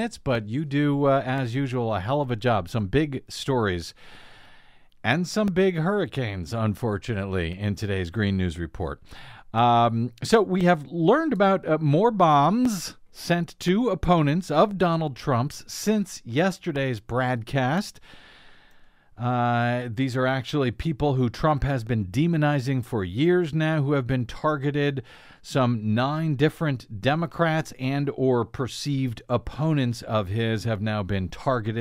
but you do, uh, as usual, a hell of a job. Some big stories and some big hurricanes, unfortunately, in today's Green News Report. Um, so we have learned about uh, more bombs sent to opponents of Donald Trump's since yesterday's broadcast. Uh, these are actually people who Trump has been demonizing for years now who have been targeted some nine different Democrats and or perceived opponents of his have now been targeted